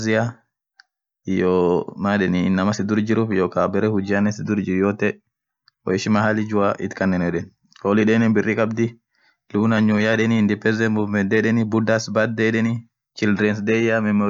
iyoo maaan yedheni inamaa sidhur jiru iyoo Kaa berre hujiane sidhur ijethuu woo heshima halli juu it kanetha holidayinen birri khabdhi thunenn new year yedheni independence movement yedheni budhas birthday yedheni childrens day memories